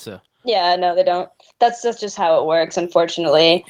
So yeah, no, they don't. That's that's just how it works, unfortunately. Yeah.